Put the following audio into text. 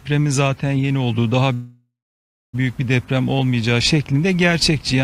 depremin zaten yeni olduğu, daha büyük bir deprem olmayacağı şeklinde gerçekçi.